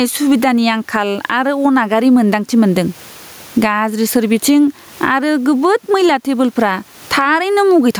सुबिदानि आंखाल आरो अनागारि मोनदांथि मोन्दों, गाज्रि सोरबिथिं आरो गोबोद मैला टेबोलफोरा थारैनो मुगैथावना!